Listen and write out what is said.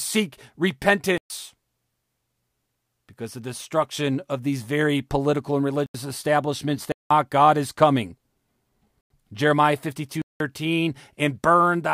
seek repentance. Because the destruction of these very political and religious establishments that mock God is coming. Jeremiah 52 13, and burn the